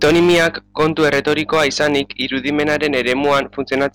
Metonimiak, kontu erretorikoa izanik, irudimenaren eremuan funtzionatzen